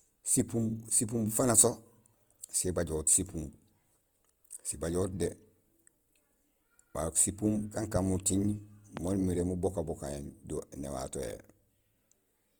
sipumb; sipumb fana so sibajohut; sipumb, sibajohut dé, marok sipumb kankaan muting maan umiré mubokaboka éém do néwato té.